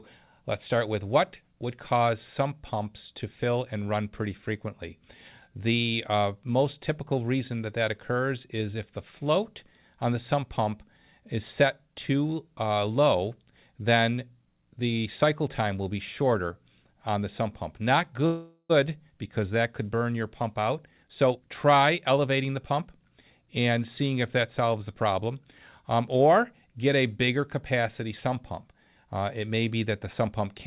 Let's start with what would cause some pumps to fill and run pretty frequently. The uh, most typical reason that that occurs is if the float on the sump pump is set too uh, low, then the cycle time will be shorter on the sump pump. Not good because that could burn your pump out. So try elevating the pump and seeing if that solves the problem. Um, or get a bigger capacity sump pump. Uh, it may be that the sump pump